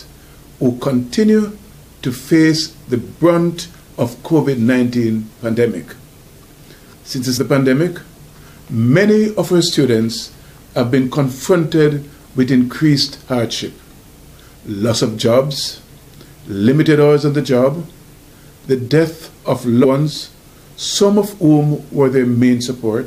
who continue to face the brunt of COVID-19 pandemic. Since the the pandemic, many of our students have been confronted with increased hardship, loss of jobs, limited hours on the job, the death of loved ones, some of whom were their main support,